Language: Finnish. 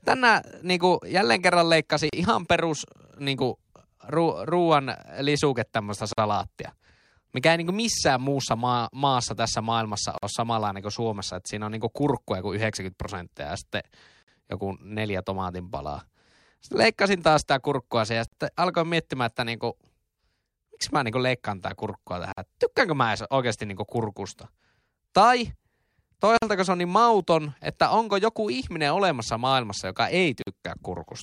tänä niin kuin jälleen kerran leikkasin ihan perus niin kuin ru- ruoan lisuket tämmöistä salaattia, mikä ei niin kuin missään muussa maa- maassa tässä maailmassa ole samanlainen kuin Suomessa, että siinä on niin kuin kurkkuja kuin 90 prosenttia ja sitten joku neljä tomaatin palaa. Sitten leikkasin taas sitä kurkkua siellä ja sitten alkoin miettimään, että niin kuin, miksi mä niin kuin leikkaan tää kurkkua tähän. Tykkäänkö mä edes oikeasti niin kuin kurkusta? Tai toisaalta, kun se on niin mauton, että onko joku ihminen olemassa maailmassa, joka ei tykkää kurkusta